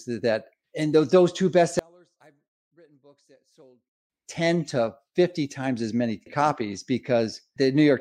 that and th- those two bestsellers, I've written books that sold 10 to 50 times as many copies because the New York